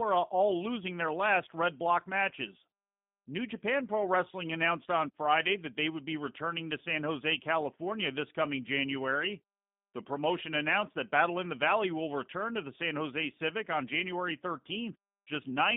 Tora all losing their last red block matches. New Japan Pro Wrestling announced on Friday that they would be returning to San Jose, California this coming January. The promotion announced that Battle in the Valley will return to the San Jose Civic on January 13th, just nine